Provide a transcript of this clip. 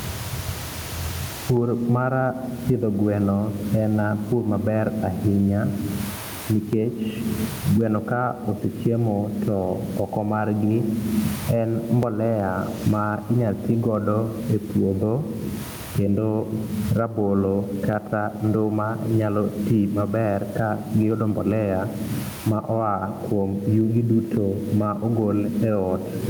Pur mar pidho gweno en pur maber ahinya nikech gweno ka osechiemo to oko margi en mbolea ma inyatigodo e puodho kendo rabolo kata nduma nyaloti maber kagiyudo mbolea ma oa kuom yugi duto ma ogol e ot